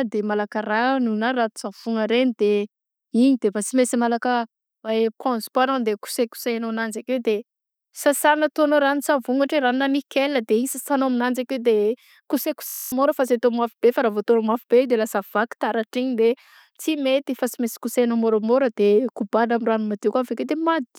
de malaka rano na ranontsavogna regny de igny de mba sy mainsy malaka epônzy kô anao andeha kosekoseanao ananjy akeo de sasana ataonao ranonsavony ôhatra ranona nickel de igny sasanao aminanjy akeo de kosekosehana môra fa tsy atao mafy be fa raha vao ataonao mafy io de lasa vaky taratra igny de tsy mety fa sy mainsy kosehanao môramôra de kôbanina amy rano madio kô avekeo madio